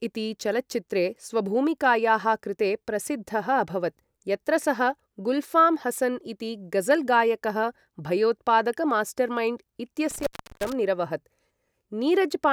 इति चलच्चित्रे स्वभूमिकायाः कृते प्रसिद्धः अभवत्, यत्र सः गुल्फ़ाम हसन इति ग़ज़ल गायकः भयोत्पादक मास्टरमाइण्ड् इत्यस्य निरवहत्, नीरज